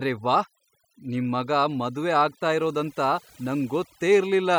ಅರೇ ವಾಹ್! ನಿಮ್ ಮಗ ಮದ್ವೆ ಆಗ್ತಾ ಇರೋದ್ ಅಂತ ನಂಗ್ ಗೊತ್ತೇ ಇರ್ಲಿಲ್ಲ!